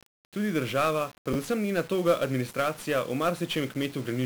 tudi država, predvsem njena toga administracija, v marsičem kmetu greni